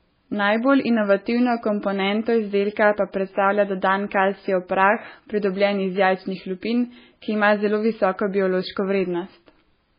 Najbolj inovativno komponento izdelka pa predstavlja dodan kalcijev prah, pridobljen iz jajčnih lupin, ki ima zelo visoko biološko vrednost.